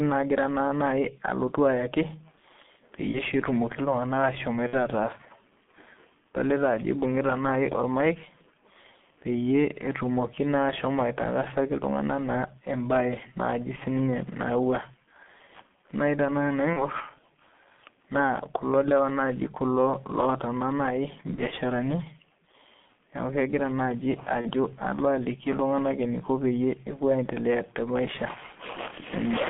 nayewuo ayaki peetum iltung'ana ashom ataas adolita Ajo eibungita naaji ormike peetumoki ashomo aitarasaki iltung'ana ebae nayawua naa tenaing'or kulo lewa naaji otaa biasharani neeku kegira naaji Ajo aliki iltung'ana eniko pee epuo aendelea tee maisha